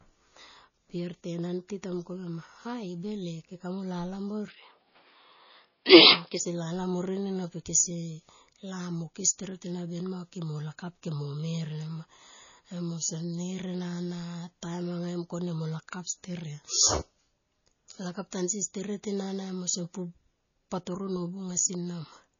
per per tenan ti talong komia ma ai se bele keka mo lala morien kese lalammorien ena pe kese la moke steret ena ben ma ke mo lakap ke mo mer ena ma em osem nir ena natime anga i munge ko mo lakap steret lakap tansi steret ena na em osem pa toro nobung asi nama